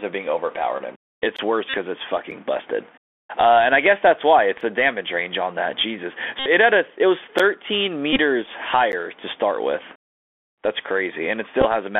of being overpowered, it's worse because it's fucking busted. Uh, and I guess that's why it's a damage range on that. Jesus. So it had a it was 13 meters higher to start with. That's crazy. And it still has a